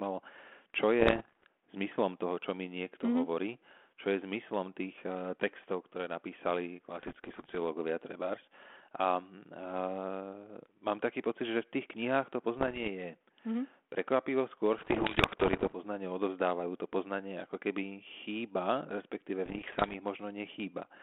čo je zmyslom toho, čo mi niekto mm-hmm. hovorí, čo je zmyslom tých uh, textov, ktoré napísali klasickí sociológovia Trebars. A, a mám taký pocit, že v tých knihách to poznanie je. Mm-hmm prekvapivo skôr v tých ľuďoch, ktorí to poznanie odovzdávajú, to poznanie ako keby chýba, respektíve v nich samých možno nechýba.